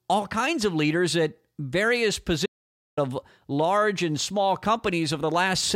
all kinds of leaders at various positions of large and small companies over the last